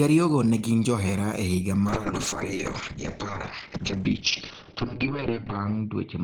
jiariyo go negin johera e hida mar elufu ariyo gi apar gi abich tonegiwere bang dweche